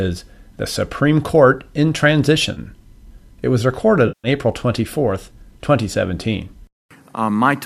is The Supreme Court in Transition. It was recorded April 24th, 2017. Uh, my